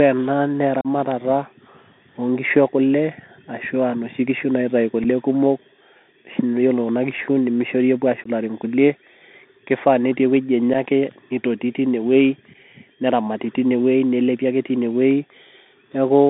ene naa eramatata oonkishu ekule, naa ore kuna kishu nimishori epuo ashulare ingulie eweji enye ake ninche etii metaramati oopeny,